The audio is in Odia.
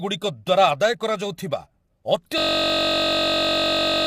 ଦ୍ୱାରା ଆଦାୟ କରାଯାଉଥିବା ଅତ୍ୟଧିକ